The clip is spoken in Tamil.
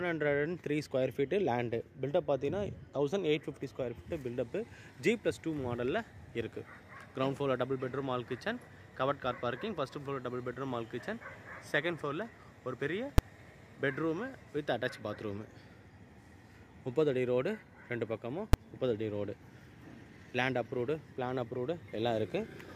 hundred and three square feet land build up பார்த்தீங்கன்னா thousand eight fifty square feet build-up G plus two மாடலில் இருக்குது கிரவுண்ட் ஃப்ளோரில் double bedroom hall kitchen covered car parking first ஃப்ளோரில் double bedroom hall kitchen second ஃப்ளோரில் ஒரு பெரிய பெட்ரூமு வித் அட்டாச் பாத்ரூமு முப்பது அடி ரோடு ரெண்டு பக்கமும் முப்பது அடி road land approved plan approved எல்லாம் இருக்குது